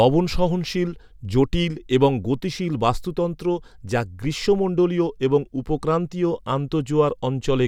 লবণ সহনশীল, জটিল এবং গতিশীল বাস্তুতন্ত্র যা গ্রীষ্মমন্ডলীয় এবং উপক্রান্তীয় আন্তঃজোয়ার অঞ্চলে